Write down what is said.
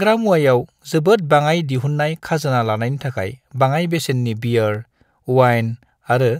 मुवाआव जोबोद बाङाइ दिहुननाय खाजोना लानायनि थाखाय बाङाइ बेसेननि बीयेर, वाइन आरो